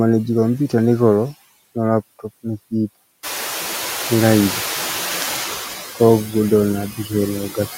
kũmanĩnji kambiuta nĩ goro no raputopu nĩ cheap nĩ raithi, kuoguo ndona mbica ĩno ngakena